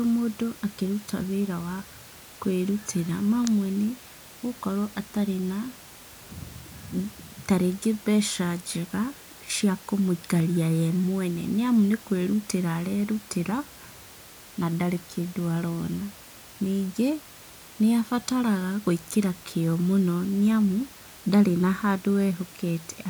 mũndũ akĩruta wĩra wa kwĩrutĩra, mamwe nĩ gũkorwo atarĩ na tarĩngĩ mbeca njega, cia kũmũikaria ye mwene. Nĩ amu nĩ kwĩrutĩra arerutĩra na ndarĩ kĩndũ arona. Ningĩ, nĩ abataraga gwĩkĩra kĩo mũno nĩ amu, ndarĩ na handũ ehokete